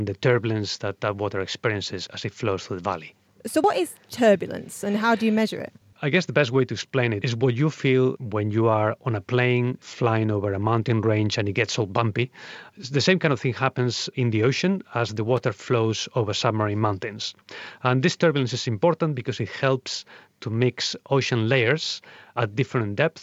the turbulence that that water experiences as it flows through the valley. So, what is turbulence and how do you measure it? I guess the best way to explain it is what you feel when you are on a plane flying over a mountain range and it gets all bumpy. the same kind of thing happens in the ocean as the water flows over submarine mountains. And this turbulence is important because it helps to mix ocean layers at different depths.